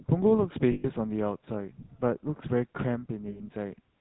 Punggol looks spacious on the outside but looks very cramped on the inside